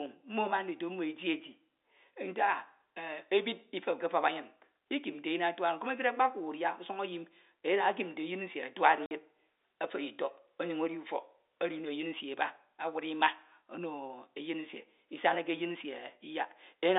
mmo eti eti ntak ah ebid ikepke fep anyin, ikip nte eyin atisade nkom ebid akpaka udia usun eyim eda ekip nte eyin nsie atuade eyen efehe itọk ọnyen̄ edi ufọk edino eyin nsie eba, awud ima ono eyin nsie, isan̄ake eyin nsie iyak, enan